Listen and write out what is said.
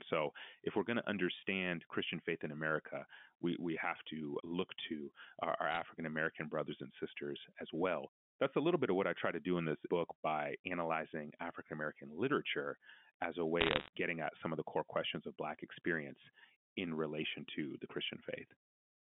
so, if we're going to understand Christian faith in America, we, we have to look to our, our African American brothers and sisters as well. That's a little bit of what I try to do in this book by analyzing African American literature as a way of getting at some of the core questions of Black experience in relation to the Christian faith